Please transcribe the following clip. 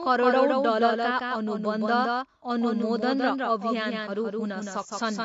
करोडौँ डलरका अनुबन्ध, अनुमोदन र अभियानहरू हुन सक्छन्।